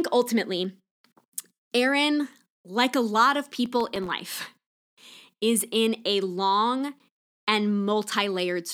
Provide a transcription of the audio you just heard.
ultimately, Aaron, like a lot of people in life, is in a long and multi layered